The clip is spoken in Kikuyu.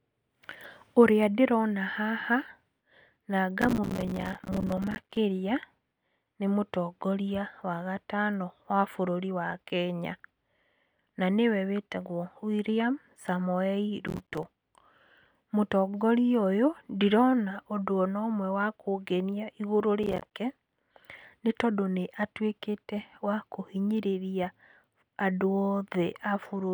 Ũrĩa ndĩrona haha na ngamũmenya mũno makĩria nĩ mũtongoria wa gatano wa bũrũri wa Kenya na nĩwe wĩtagwo William Samoei Ruto. Mũtongoria ũyũ ndirona ũndũ onomwe wa kũngenia igũrũ rĩake, nĩtondũ nĩatuĩkĩte wa kũhinyĩrĩria andũ othe a bũrũri